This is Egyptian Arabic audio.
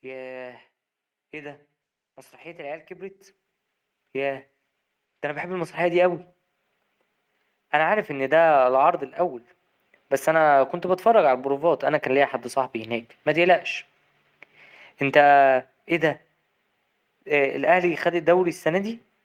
ياه ايه ده مسرحية العيال كبرت ياه دا أنا بحب المسرحية دي أوي أنا عارف إن ده العرض الأول بس أنا كنت بتفرج على البروڤات أنا كان ليا حد صاحبي هناك متقلقش، أنت ايه ده الأهلي خد الدوري السنادي؟